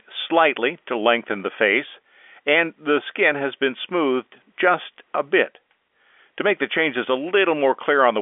slightly to lengthen the face, and the skin has been smoothed just a bit. To make the changes a little more clear on the